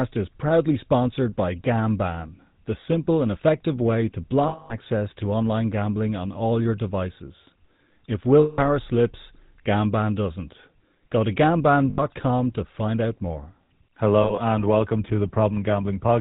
is proudly sponsored by Gamban, the simple and effective way to block access to online gambling on all your devices. If willpower slips, Gamban doesn't. Go to gamban.com to find out more. Hello and welcome to the Problem Gambling